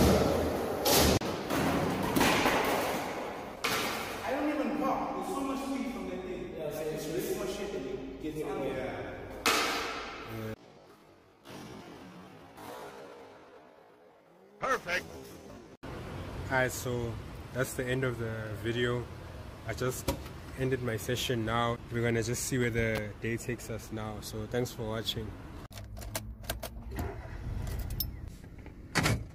Perfect. Alright, so that's the end of the video. I just ended my session now. We're gonna just see where the day takes us now. So thanks for watching.